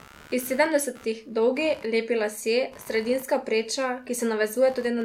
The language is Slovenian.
Iz sedemdesetih dolgi, lepi lasje, sredinska preča, ki se navezuje tudi na